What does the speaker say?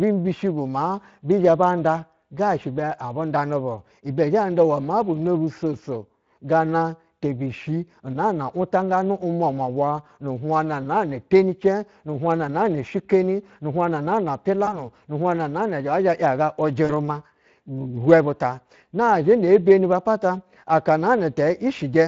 ebi mbishi bu maa bi zhɛ banƌa ga shɛ ibɛ abu ndanɛ bu ibɛ zhɛ nda maa bu no bu soso gana te bishi unaa na wutanganɛ umwaniwa bwa nu hwana naa na teni cɛb, nu hwana naana shikeni, nu hwana naana pilanu, nu hwana naa na yɛ zhɛ ‘yaga ujɛruma a ihwɛ bu ta! Nazhɛ ye beni apata akana tɛ ishijɛ